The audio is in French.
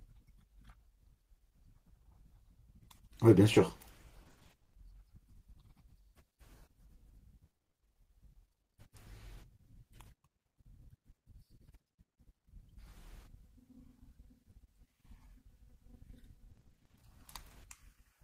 Oui, bien sûr.